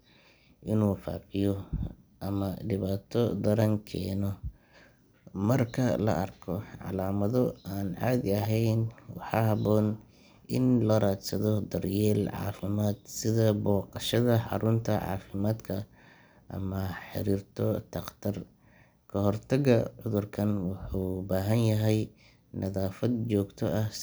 inuu faafiyo ama dhibaato daran keeno. Marka la arko calaamado aan caadi ahayn, waxaa habboon in la raadsado daryeel caafimaad sida booqashada xarunta caafimaadka ama la xiriirto takhtar. Kahortagga cudurka wuxuu u baahan yahay nadaafad joogto ah